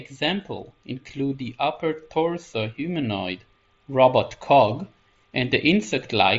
examples include the upper torso humanoid robot Cog and the insect-like